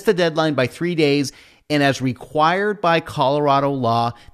the deadline by three days, and as required by Colorado law,